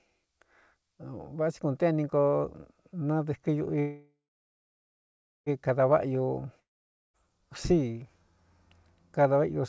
va tsi kūnté ni nko nadɨ̄kɨ́ uꞌu kada váꞌa ñu usíi kada váꞌa